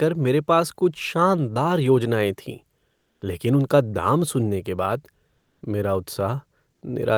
मेरे पास कुछ शानदार योजनाएँ थीं, लेकिन उनका दाम सुनने के बाद मेरा उत्साह